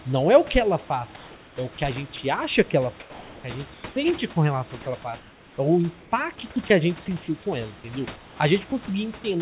Não é o que ela faz, é o que a gente acha que ela faz, é o que a gente sente com relação ao que ela faz, é o impacto que a gente sentiu com ela, entendeu? A gente conseguir entender